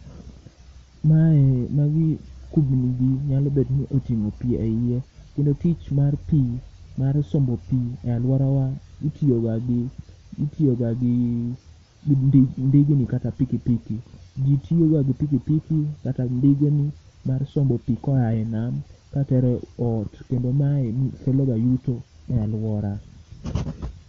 Mae magi kubni gi nyalo bedni oting'o pi e iye. Kendo tich mar pi mar sombo pi e alworawa itiyoga gi, itiyoga gi gi ndigni kata piki piki. Ji tiyoga gi piki piki kata ndigeni mar sombo pi koae nam katero e ot, kendo mae keloga yuto e alwora.